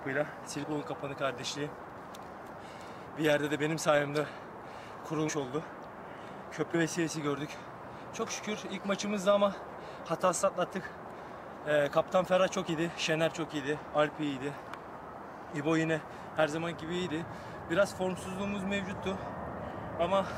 Kapı'yla. Silivri Kapı un kapanı kardeşliği. Bir yerde de benim sayemde kurulmuş oldu. Köprü vesilesi gördük. Çok şükür ilk maçımızda ama hata atlattık. Ee, Kaptan Ferah çok iyiydi, Şener çok iyiydi, Alp iyiydi. İbo yine her zaman gibi iyiydi. Biraz formsuzluğumuz mevcuttu. Ama